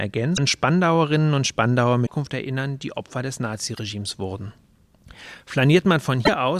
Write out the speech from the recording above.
ergänzt, an Spandauerinnen und Spandauer Herkunft erinnern, die Opfer des Naziregimes wurden. Flaniert man von hier aus